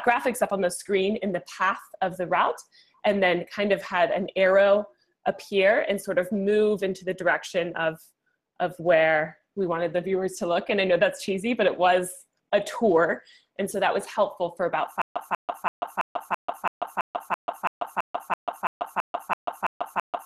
graphics up on the screen in the path of the route and then kind of had an arrow appear and sort of move into the direction of, of where we wanted the viewers to look. And I know that's cheesy, but it was a tour. And so that was helpful for about five